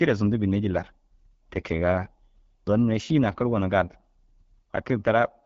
ciire zundu bênne jilla ru. Te kegaa doon mire šîi nakirigi woo na gali haki taara